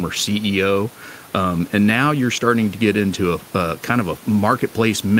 CEO, um, and now you're starting to get into a, a, kind of a marketplace